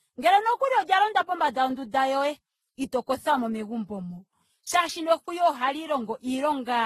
ngele nokuli olya londa pombanda yondunda yoye. ito kothamo megumbo mo. Molwaashoka ehwiyu ohali longo iilonga